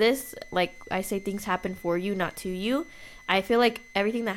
this, like I say things happen for you, not to you. I feel like everything that